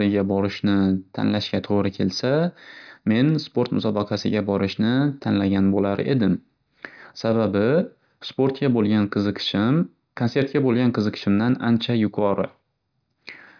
biriga borishni tanlashga to'g'ri kelsa, men sport musobaqasiga borishni tanlagan bo'lar edim. Sababi, sportga bo'lgan qiziqishim konsertga bo'lgan qiziqishimdan ancha yuqori.